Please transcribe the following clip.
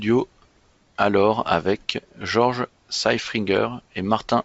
studio alors avec George Siefringer et Martin